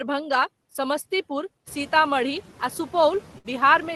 दरभङ्गा, समस्तीपुर, सीतामढ़ी आ सुपौल बिहारमे